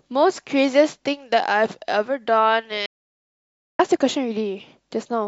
most craziest thing that I've ever done ask that question already just now